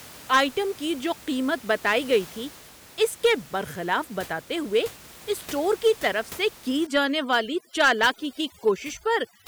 item کی جو قیمت بتائی گئی تھی اس کے برخلاف بتاتے ہوئے اسٹور کی طرف سے کی جانے والی چالاکی کی کوشش پر